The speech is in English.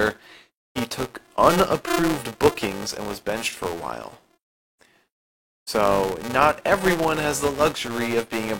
he took unapproved bookings and was benched for a while. So, not everyone has the luxury of being able